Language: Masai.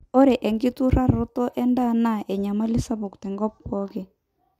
ore enkituraroto endaa naa enyamali sapuk tenkop pooki